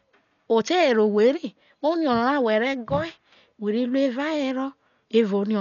o te were o were ere iniorro ra who re go we re rue evaware